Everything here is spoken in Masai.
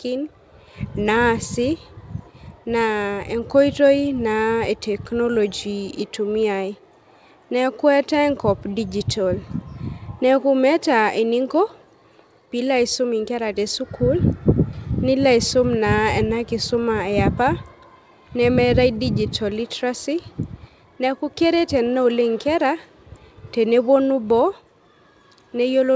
naasi na enkoitoi e technology itumiai neaku etaa enkop digital neaku meeta eninko pilo aisumbnkera tesukul nilo aisilum na enakisuma eapa nemeatae digital literacy na keret oleng nkera teneponu